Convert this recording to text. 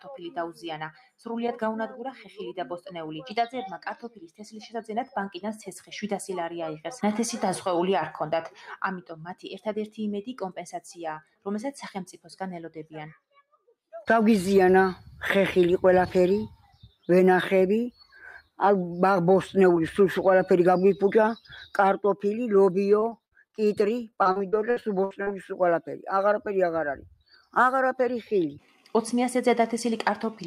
კარტოფილი დაუზიანა. სრულიად გაუნადგურა ხეხილი და ბოსტნეული. ჭიტაძეებმა კარტოფილის თესლის შესაძენად ბანკიდან ცესხე 700 ლარი აიღეს. ნათესი დაზღვეული არ ჰქონდათ. ამიტომ მათი ერთადერთი იმედი კომპენსაციაა, რომელსაც სახელმწიფოსგან ელოდებიან. დაგიზიანა ხეხილი ყველაფერი, ვენახები, აბა ბოსტნეული სულ ყველაფერი გაგვიფუჭა, კარტოფილი, ლობიო, კიტრი, პამიდორი და სუბოსნეულის ყველაფერი. აღარაფერი აღარ არის. აღარაფერი ხილი. 20-ასე ზე დათესილი კარტოფილი,